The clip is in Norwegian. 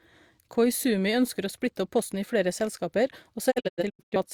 Koizumi ønsker å splitte opp posten i flere selskaper og selge det til privat